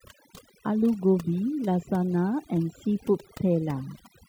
Alu Gobi Lasagna and seafood Paella